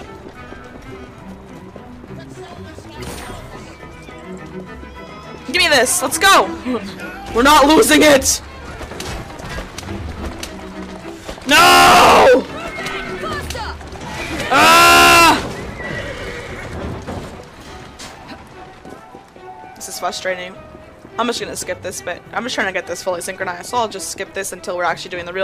Give me this. Let's go. We're not losing it. No! Ah! This is frustrating. I'm just gonna skip this bit. I'm just trying to get this fully synchronized, so I'll just skip this until we're actually doing the real